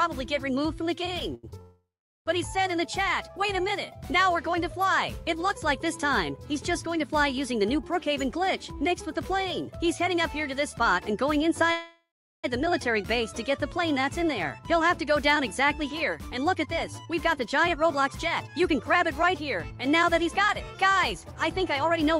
probably get removed from the game. But he said in the chat, wait a minute, now we're going to fly. It looks like this time, he's just going to fly using the new Brookhaven glitch, mixed with the plane. He's heading up here to this spot and going inside the military base to get the plane that's in there. He'll have to go down exactly here, and look at this. We've got the giant Roblox jet. You can grab it right here, and now that he's got it. Guys, I think I already know